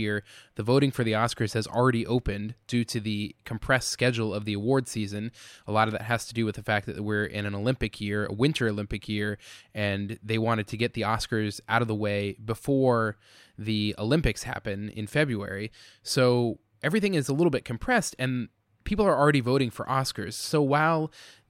year, the voting for the Oscars has already opened due to the compressed schedule of the award season. A lot of that has to do with the fact that we're in an Olympic year, a Winter Olympic year, and they wanted to get the Oscars out of the way before the Olympics happen in February. So everything is a little bit compressed. And people are already voting for Oscars. So while